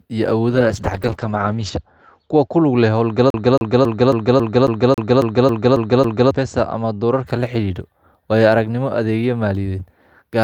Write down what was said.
iyo awoodaha isdaxgalka macamil sha kuwaa kulugleh hoolgalatha m-pesa ama duurarka laxariiro waya aragnimo athegyo maaliyaded gaar